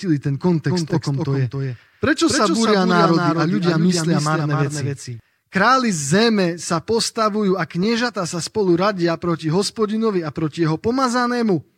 ten kontext, o kom to je. Prečo sa búria národy a ľudia myslia márne veci? Králi z zeme sa postavujú a kniežata sa spolu radia proti hospodinovi a proti jeho pomazanému.